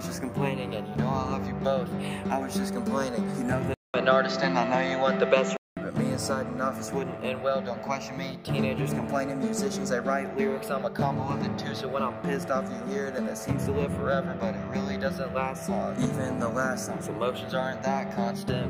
just complaining, and you know I love you both. I was just complaining. You know that I'm an artist, and I know you want the best for me, but me inside an office wouldn't end well. Don't question me. Teenagers complaining, musicians they write lyrics. I'm a combo of the two, so when I'm pissed off, you hear it, and it seems to live forever, but it really doesn't last long, even the last time, So emotions aren't that constant,